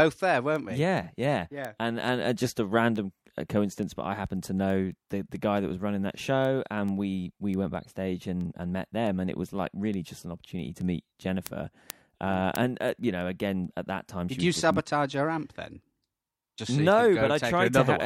both there, weren't we? Yeah, yeah, yeah. And and uh, just a random a coincidence, but I happened to know the the guy that was running that show, and we we went backstage and and met them, and it was like really just an opportunity to meet Jennifer. Uh, hmm. and uh, you know, again at that time, did you sabotage her amp then? So no, but I tried to.